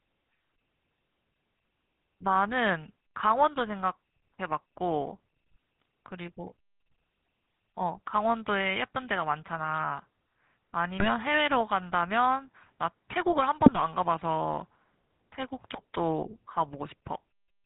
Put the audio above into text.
나는 강원도 생각해봤고, 그리고, 어, 강원도에 예쁜 데가 많잖아. 아니면 해외로 간다면, 나 태국을 한 번도 안 가봐서 태국 쪽도 가보고 싶어.